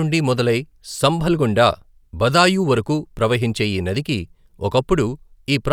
నుండి మొదలై సంభల్ గుండా బదాయూ వరకు ప్రవహించే ఈ నదికి ఒకప్పుడు ఈ